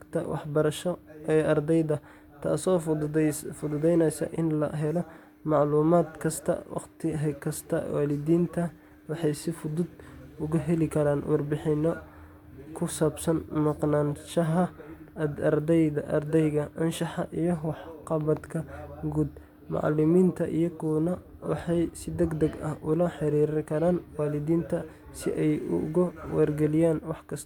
xogta waxbarasho ee ardayda, taasoo fududeynaysa in la helo macluumaad kasta wakhti kasta. Waalidiinta waxay si fudud uga heli karaan warbixinno ku saabsan maqnaanshaha ardayga, anshaxa, iyo waxqabadka guud. Macalimiinta iyaguna waxay si degdeg ah ula xiriiri karaan waalidiinta si ay ugu wargeliyaan wax kasta